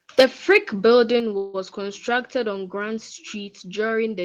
The Frick Building was constructed on Grant Street during the